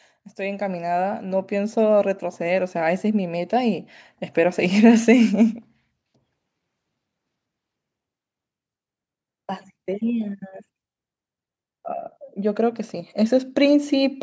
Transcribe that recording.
estoy encaminada, no pienso retroceder, o sea, esa es mi meta y espero seguir así. Sí. Yo creo que sí, eso es principal.